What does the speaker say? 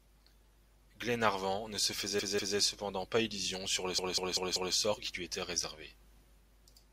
Glenarvan ne se faisait cependant pas illusion sur le sort qui lui était réservé.